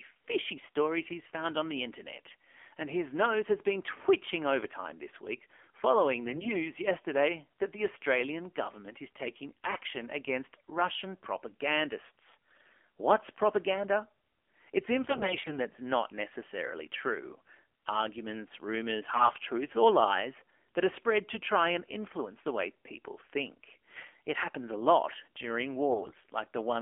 fishy stories he's found on the internet. And his nose has been twitching overtime this week following the news yesterday that the Australian government is taking action against Russian propagandists. What's propaganda? It's information that's not necessarily true arguments, rumours, half truths, or lies that are spread to try and influence the way people think. It happens a lot during wars, like the one